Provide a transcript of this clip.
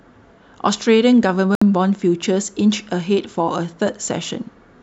Australian government bond futures inched ahead for a third session